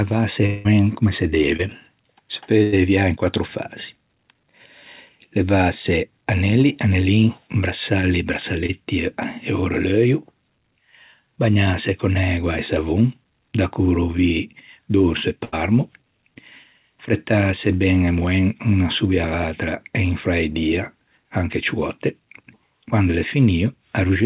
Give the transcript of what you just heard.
lavâse moen comme se deve se peu deuviâ in quattro fasi. Levâse anelli, anellin, brassalli e brassalletti e o releuio, bagnâse con ægua e savon da crovî dorso e parmo, frettâse ben e moen unna sovia l'atra e in fra e dia, anche ciù òtte. Quande l'é finio,